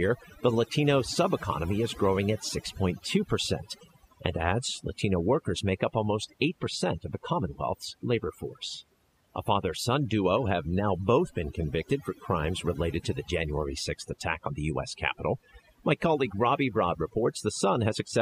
year, the Latino subeconomy is growing at 6.2%, and adds Latino workers make up almost 8% of the Commonwealth's labor force. A father son duo have now both been convicted for crimes related to the January 6th attack on the U.S. Capitol. My colleague Robby Brod reports the son has accepted